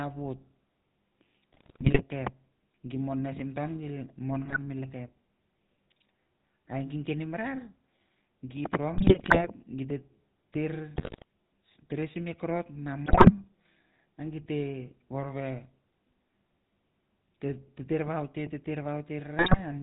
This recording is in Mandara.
wot me leke gi mon simtaun gi mon ngan me leke ah gike nin marar gi por me leke gite tir teressim ma kovot na mon na gite worwe teter wah ate var ian